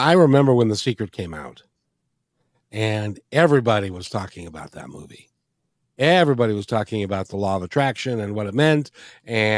remember when the secret came out and everybody was talking about that movie. Everybody was talking about the law of attraction and what it meant. And,